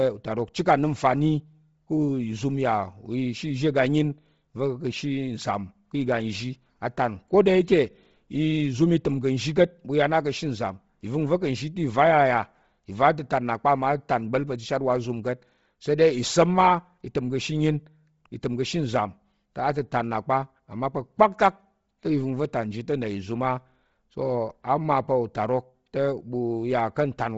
utarok chika nəm nfani ka̱ uzum yà ka̱ ashe izhé iga ayin va̱ ka̱ ashe nzam ká̱ iga nzhi a tán, ko de inke izum i təm ka̱ nzhi ka̱t, ɓu ya na ka̱ ashe nzam, i va̱ngva̱ ka̱ nzhi te, ìva i ya a yà, ìva tán na kpa amma ìva tán gba̱l pa̱ chichat wa azum ka̱t, sade iza̱m mma i təm ka̱ ashe ayin i təm ka̱ ashe nzam a ntətán na kpa amma pa̱ kpaktak te iva̱ngva̱ tán ji te nnà ìzum á. So ama pa̱ utarok te ɓu yà ká̱ ntán